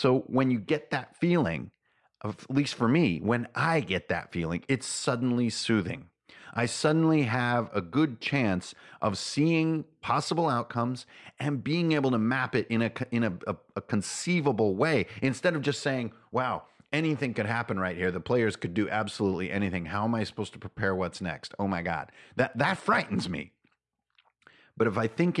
So when you get that feeling, at least for me, when I get that feeling, it's suddenly soothing. I suddenly have a good chance of seeing possible outcomes and being able to map it in a in a, a, a conceivable way instead of just saying, "Wow, anything could happen right here. The players could do absolutely anything. How am I supposed to prepare what's next? Oh my god. That that frightens me. But if I think